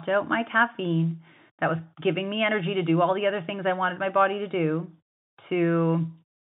out my caffeine, that was giving me energy to do all the other things I wanted my body to do, to